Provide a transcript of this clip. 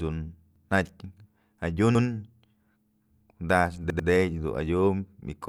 dun jatyë adyun taj tedyë dun adyum y